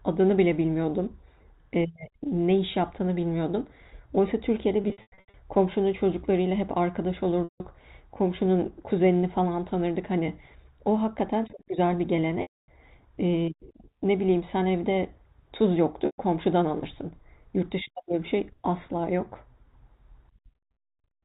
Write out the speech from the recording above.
adını bile bilmiyordum. e, ne iş yaptığını bilmiyordum. Oysa Türkiye'de biz komşunun çocuklarıyla hep arkadaş olurduk. Komşunun kuzenini falan tanırdık. Hani o hakikaten çok güzel bir gelenek. E, ne bileyim sen evde tuz yoktur, komşudan alırsın. Yurt dışında böyle bir şey asla yok.